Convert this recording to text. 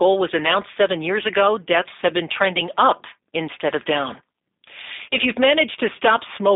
goal was announced seven years ago, deaths have been trending up instead of down. If you've managed to stop smoking,